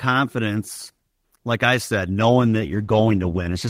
confidence, like I said, knowing that you're going to win. It's just